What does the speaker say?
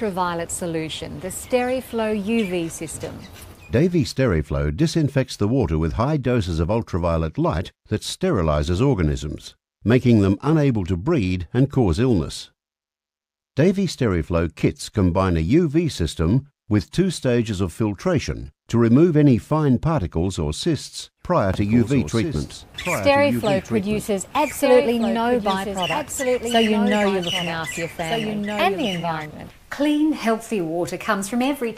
ultraviolet solution, the Steriflo UV system. Davey's Steriflo disinfects the water with high doses of ultraviolet light that sterilizes organisms, making them unable to breed and cause illness. Davey's Steriflo kits combine a UV system with two stages of filtration to remove any fine particles or cysts prior to UV treatment. Steriflo produces absolutely no byproducts, so you know you're looking after your family and the environment. Clean, healthy water comes from every